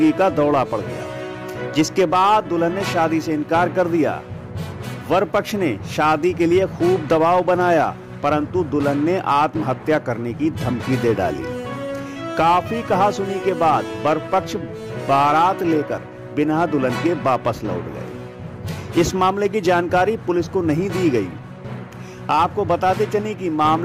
का दौड़ा पड़ गया जिसके बाद दुल्हन ने शादी से इनकार कर दिया वर पक्ष ने शादी के लिए खूब दबाव बनाया परंतु दुल्हन ने आत्महत्या करने की धमकी दे डाली काफी कहा सुनी के बाद वर पक्ष बारात लेकर बिना दुल्हन के वापस लौट गए इस मामले की जानकारी पुलिस को नहीं दी गई आपको बताते चले कि मामला